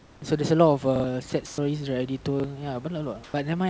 there's a lot of uh sad stories but not a lot but nevermind